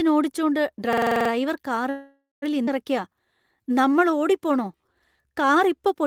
ഓടിച്ചോണ്ട് driver കാറിൽ നിറയ്ക്കാ. നമ്മൾ ഓടിപ്പോണോ ? കാർ ഇപ്പൊ